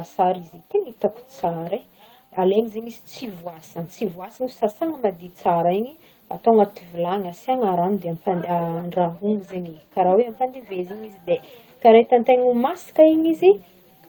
lasary izy tegna itako tsara e, alegny zegny izy tsy voasana tsy voasana sasana madio tsara igny atao anaty vilany asiagna rano de ampandia- andrahogny zegny karaha ampandevezigny izy de karaha itan'tegna ho masaka igny izy